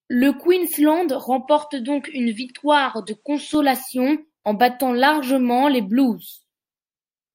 Le Queensland remporte donc une victoire de consolation en battant largement les Blues.